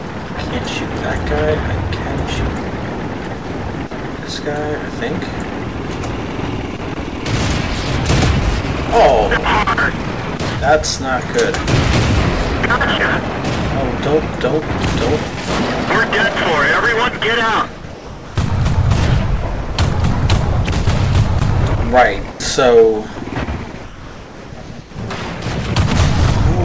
Can't shoot that guy. I can shoot this guy, I think. Oh! That's not good. Gotcha. Oh, don't, don't, don't. We're dead for it. Everyone get out. Right, so...